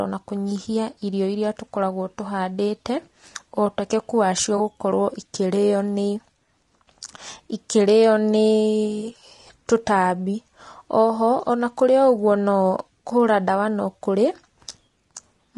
na kũnyihia irio iria tũkoragwo tũhandĩte ũhoteteku wacio gũkorwo ikĩrĩo nĩ tũtambi. O ho ona kũri o ũgũo kũhũra ndawa nĩ kũrĩ